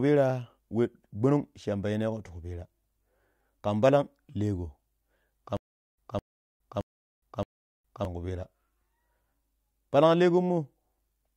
kupira we gbonong shi yamba yineko ti kupira kan palan lee ko, kan kupira, palan leekon mo,